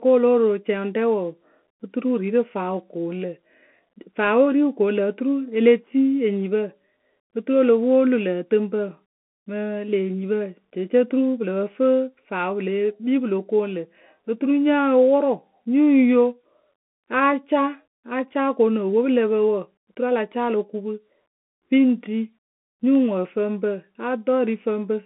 ko wǝ lóo ro cɛŋwǝ rɛ wǝǝ, oturu wǝ ri rǝ faa wǝ koonu lǝ̈. Faawǝ we wǝ ri wǝ koonu lǝ̈ oturu e le tii enyipǝ. Oturu o lo pwolu lǝ̈ ǝtɨŋpǝ mǝɨ lë enyipǝ jeece oturu pǝ lǝ pǝ fɨ faawǝ pǝ le kpii pǝ lo koonu lǝ̈ oturu nya wʊrʊ, nyǝ ŋ yo. Acaa o, acaa koonu o pǝwe pǝ lǝ pǝ wǝ, oturu a la caa o lo ku pǝ pǝ ŋ ri, nyǝ ŋ ŋuŋ ǝfǝŋpǝ. Adɔ erifǝŋpǝ